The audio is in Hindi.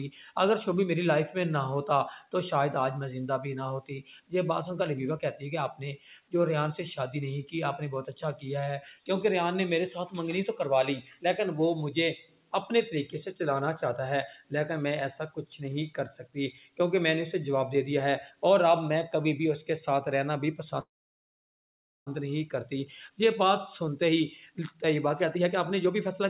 दी अगर शोभी मेरी लाइफ में ना होता तो शायद आज मैं ज़िंदा भी ना होती ये बात सुनकर लबीबा कहती है कि आपने जो रेहान से शादी नहीं की आपने बहुत अच्छा किया है क्योंकि रेहान ने मेरे साथ मंगनी तो करवा ली लेकिन वो मुझे अपने तरीके से चलाना चाहता है लेकिन मैं ऐसा कुछ नहीं कर सकती क्योंकि मैंने उसे जवाब दे दिया है और अब मैं कभी भी उसके साथ रहना भी पसंद नहीं करती ये बात सुनते ही तयबा कहती है कि आपने जो भी फैसला